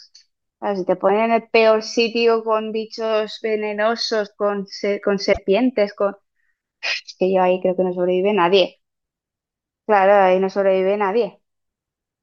Claro, si te ponen en el peor sitio con bichos venenosos, con, se- con serpientes, con... Es que yo ahí creo que no sobrevive nadie. Claro, ahí no sobrevive nadie.